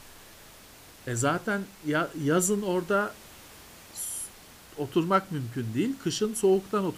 E zaten ya, yazın orada oturmak mümkün değil. Kışın soğuktan